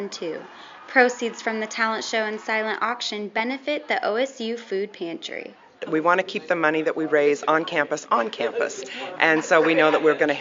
Proceeds from the talent show and silent auction benefit the OSU Food Pantry we want to keep the money that we raise on campus on campus. And so we know that we're going to